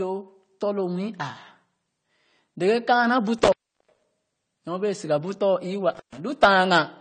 loo tɔ̃ lo nwio a le-ghe kaana bu nɔr bee siga bu tɔ̃ or iie wa lo taaga